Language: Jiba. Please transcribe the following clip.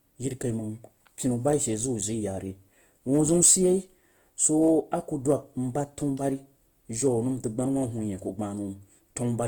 jirikaimang pinu bai she zag wu iya re. Wuh ziu sidyei swo a ku dwas mbad tanu bori jiu dm dubghaba wuh hunyeing ku gbangu tanubari